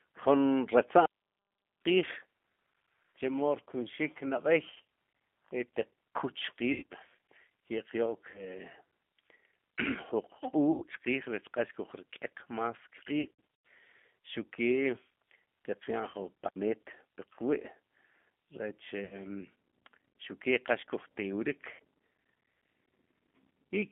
jun ratza'm chqiij chemo rkunxik nab'ey e xtiq kuch qiib' ke'qyo'k rech qa xkuj rk'eq más kq'iiq xuke tiq ya'n jun paneet piq wi'rech e xuqke qa xkuj teurik, i